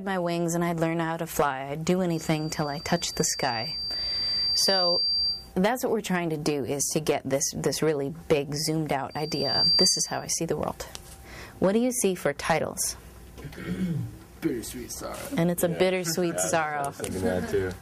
my wings and I'd learn how to fly. I'd do anything till I touched the sky. So that's what we're trying to do is to get this, this really big zoomed out idea of this is how I see the world. What do you see for titles? bittersweet sorrow. And it's a bittersweet yeah, sorrow. I was thinking that too.